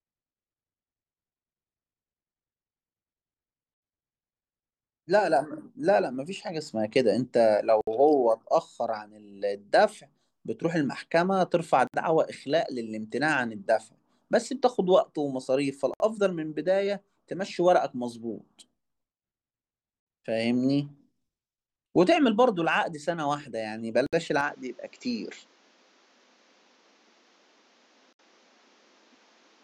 لا لا لا لا مفيش حاجة اسمها كده انت لو هو اتأخر عن الدفع بتروح المحكمة ترفع دعوى إخلاء للامتناع عن الدفع بس بتاخد وقت ومصاريف فالأفضل من بداية تمشي ورقك مظبوط فاهمني وتعمل برضو العقد سنة واحدة يعني بلاش العقد يبقى كتير